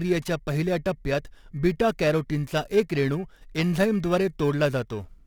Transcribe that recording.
प्रक्रियेच्या पहिल्या टप्प्यात बीटा कॅरोटीनचा एक रेणू एंझाइमद्वारे तोडला जातो.